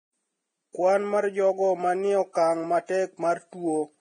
Kwan mar jogo manie okang` matek mar tuo